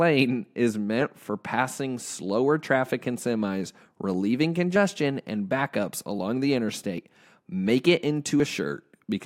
lane is meant for passing slower traffic and semis, relieving congestion and backups along the interstate. Make it into a shirt because